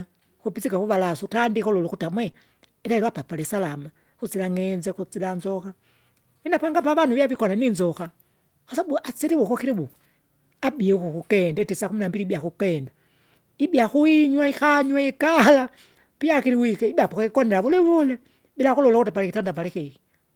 upisike kuvalasu utandike ululu ukuta mwe, ilelo apa palisalama. kusila ng'enze ukusila nzoka, lina apanga pavanu via vikona ninzoka, kwasabu asiwuku ukilibuke, abaia ukukenda itisaa kumi nambili bia kukenda, ibya kuinywa ikanywe ikahara, pyakiliwike ibapu ikonela wulevule, bila kululota palikitanda palikeki,